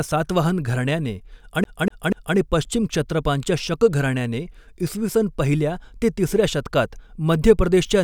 सातवाहन घराण्याने आणि पश्चिम क्षत्रपांच्या शक घराण्याने इसवी सन पहिल्या ते तिसऱ्या शतकात मध्य प्रदेशच्या